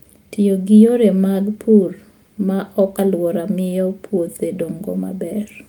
Tiyo gi yore mag pur ma ok alwora miyo puothe dongo maber.